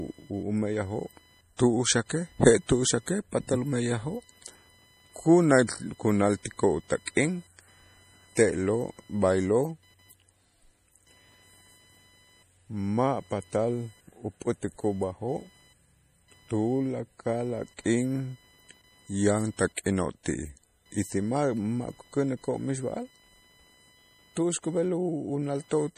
u- umeyajoo' tu'uxakej je'tu'uxakej patal umeyajoo' kuna kunaaltikoo' utak'in te'lo', b'aylo' ma' patal upät'ikoo' b'ajoo' tulakal a' k'in yan tak'inoo' ti'ij y si ma'-ma' kukänikoo' mixb'a'al tu'ux kub'el u- unaaltoo'